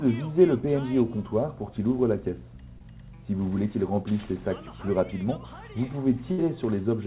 de viser le PNJ au comptoir pour qu'il ouvre la caisse. Si vous voulez qu'il remplisse les sacs plus rapidement, vous pouvez tirer sur les objets